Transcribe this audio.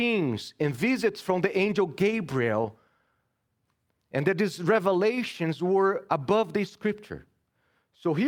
dreams, and visits from the angel Gabriel, and that these revelations were above the scripture. So